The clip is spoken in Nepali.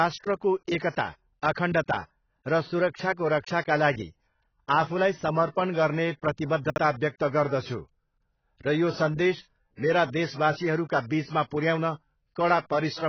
राष्ट्रको एकता, अखण्डता र सुरक्षाको रक्षाका लागि आफूलाई समर्पण गर्ने प्रतिबद्धता व्यक्त गर्दछु र यो सन्देश मेरा देशवासीहरूका बीचमा पुऱ्याउन कडा परिश्रम